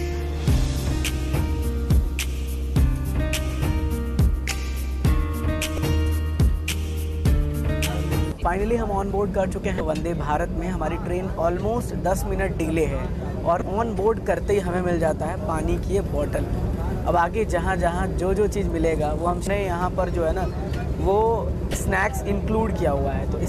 finally हम on board कर चुके वंदे भारत में हमारी ट्रेन ऑलमोस्ट 10 मिनट डिले है और ऑन बोर्ड करते ही हमें मिल जाता है पानी की ये बॉटल अब आगे जहाँ जहाँ जो जो चीज़ मिलेगा वो हम हमने यहाँ पर जो है ना वो स्नैक्स इंक्लूड किया हुआ है तो